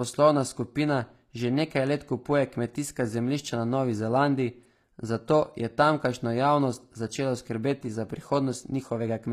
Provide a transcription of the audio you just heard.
poslovna skupina že nekaj let kupuje kmetijska zemljišča na Novi Zelandiji, zato je tamkajšnjo javnost začelo skrbeti za prihodnost njihovega